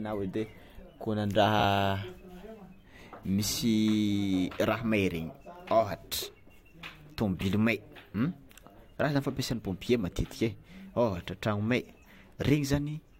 ode konandraha misy raha may regny ôhatra tômôbile may hm raha zany fampiasan'ny pompier matetiky e ôhatra tragno may regny zany